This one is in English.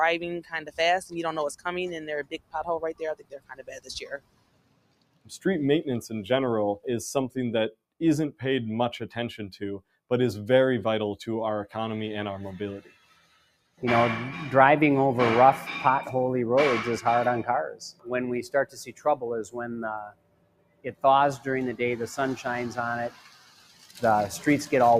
driving kind of fast and you don't know what's coming and there's a big pothole right there. I think they're kind of bad this year. Street maintenance in general is something that isn't paid much attention to, but is very vital to our economy and our mobility. You know, driving over rough, potholy roads is hard on cars. When we start to see trouble is when uh, it thaws during the day, the sun shines on it, the streets get all